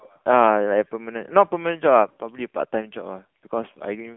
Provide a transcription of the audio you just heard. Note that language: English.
ah like a permanent not permanent not permanent job ah probably a part time job ah because I